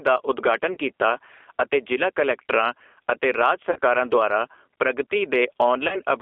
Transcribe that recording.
ਦਾ ਉਦਘਾਟਨ ਕੀਤਾ ਅਤੇ ਜ਼ਿਲ੍ਹਾ ਕਲੈਕਟਰਾਂ ਅਤੇ ਰਾਜ ਸਰਕਾਰਾਂ ਦੁਆਰਾ ਪ੍ਰਗਤੀ ਦੇ ਔਨਲਾਈਨ